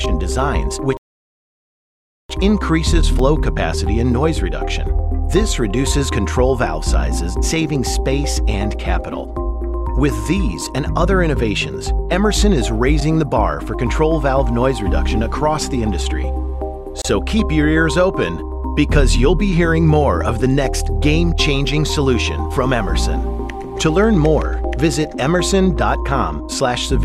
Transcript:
designs, which increases flow capacity and noise reduction. This reduces control valve sizes, saving space and capital. With these and other innovations, Emerson is raising the bar for control valve noise reduction across the industry so keep your ears open because you'll be hearing more of the next game changing solution from Emerson. To learn more, visit emerson.com slash